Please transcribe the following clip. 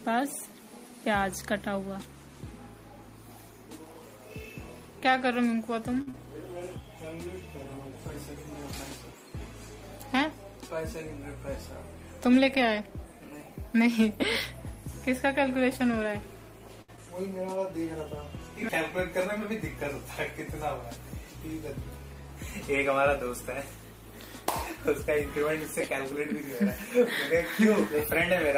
पास प्याज कटा हुआ क्या कर रहे हो मिंकुआ तुम हैं तुम लेके आए नहीं, नहीं। किसका कैलकुलेशन हो रहा है वही मेरा वाला रहा था कैलकुलेट करने में भी दिक्कत होता है कितना हुआ एक हमारा दोस्त है उसका इंक्रीमेंट इससे कैलकुलेट भी नहीं हो रहा है क्यों फ्रेंड है मेरा